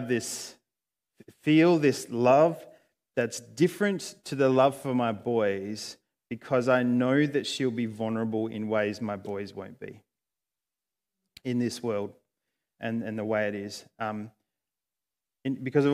this feel this love that's different to the love for my boys because I know that she'll be vulnerable in ways my boys won't be in this world and, and the way it is. Um, in, because of